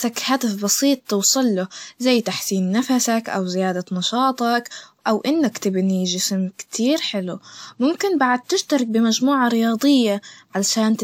هدف بسيط توصل له, زي تحسين نفسك أو زيادة نشاطك, أو إنك تبني جسم كتير حلو, وممكن بعد تشترك بمجموعة رياضية, علشان